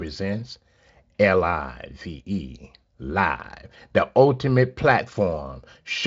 presents LIVE Live, the ultimate platform